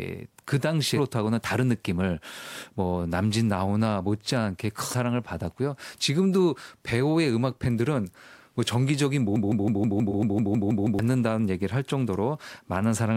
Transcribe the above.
그 당시에 트로트하고는 다른 느낌을 뭐 남진 나오나 못지않게 큰 사랑을 받았고요. 지금도 배우의 음악 팬들은 뭐 정기적인 모임을 갖는다는 얘기를 할 정도로 많은 사랑을